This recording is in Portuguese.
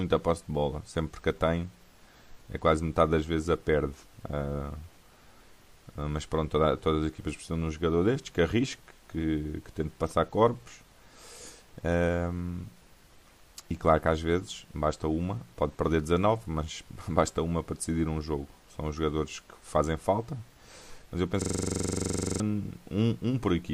muito a posse de bola, sempre que a tem, é quase metade das vezes a perde. Uh, mas pronto, toda, todas as equipas precisam de um jogador destes que arrisque, que, que tente passar corpos. Um, e claro que às vezes basta uma, pode perder 19, mas basta uma para decidir um jogo. São jogadores que fazem falta, mas eu penso um, um por equipa.